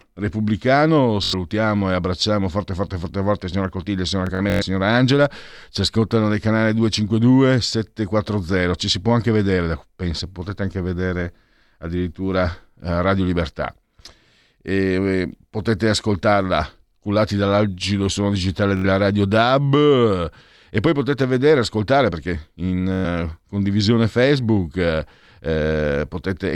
repubblicano. Salutiamo e abbracciamo forte, forte, forte, forte signora Cotiglia, signora Carmela, signora Angela. Ci ascoltano dal canale 252 740. Ci si può anche vedere, penso, potete anche vedere addirittura eh, Radio Libertà. E eh, potete ascoltarla cullati dall'agido suono digitale della Radio DAB. E poi potete vedere, ascoltare perché in uh, condivisione Facebook. Uh, eh, potete,